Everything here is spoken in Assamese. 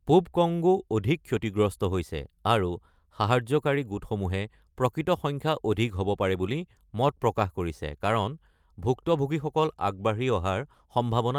পূব কংগো অধিক ক্ষতিগ্ৰস্ত হৈছে, আৰু সাহায্যকাৰী গোটসমূহে প্ৰকৃত সংখ্যা অধিক হ’ব পাৰে বুলি মত প্ৰকাশ কৰিছে কাৰণ ভুক্তভোগীসকল আগবাঢ়ি অহাৰ সম্ভাৱনা